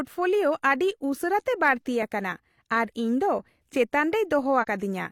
portfolio ᱟᱹᱰᱤ ᱩᱥᱟᱹᱨᱟᱛᱮ ᱵᱟᱹᱲᱛᱤ ᱟᱠᱟᱱᱟ, ᱟᱨ ᱤᱧᱫᱚ ᱪᱮᱛᱟᱱ ᱨᱮᱭ ᱫᱚᱦᱚ ᱟᱠᱟᱫᱤᱧᱟᱹ